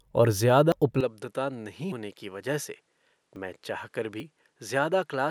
और ज़्यादा उपलब्धता नहीं होने की वजह से, मैं चाहकर भी ज्यादा क्लास